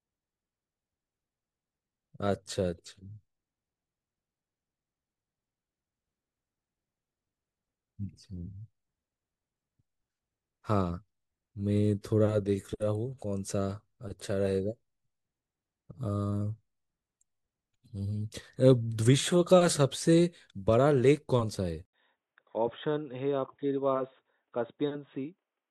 अच्छा अच्छा अच्छा हाँ मैं थोड़ा देख रहा हूँ कौन सा अच्छा रहेगा हम्म, अ, विश्व का सबसे बड़ा लेक कौन सा है ऑप्शन है आपके पास कास्पियन सी